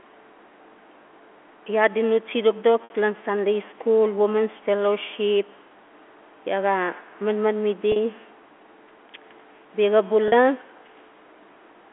ya adi no chi dokdok lan sunday school, women's fellowshi, ya xa manman mi di. Bia xa bula